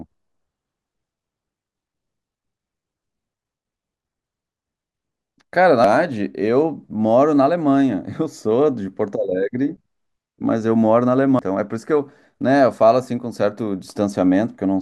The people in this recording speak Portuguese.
cara, na verdade, eu moro na Alemanha. Eu sou de Porto Alegre, mas eu moro na Alemanha. Então, é por isso que eu, né, eu falo assim com certo distanciamento, porque eu não